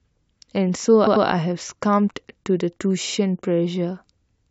and so I have succumbed to the tuition pressure